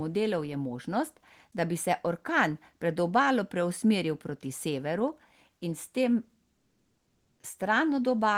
modelov je možnost, da bi se orkan pred obalo preusmeril proti severu in s tem stran od obale,